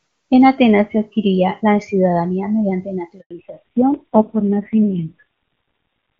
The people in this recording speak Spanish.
En Atenas, se adquiría la ciudadanía mediante naturalización o por nacimiento.